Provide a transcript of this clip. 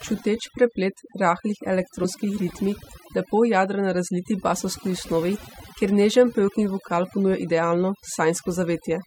Čuteč preplet rahlih elektronskih ritmik lepo jadra na razliti basovski osnovi, kjer nežen pevkin vokal ponuja idealno, sanjsko zavetje.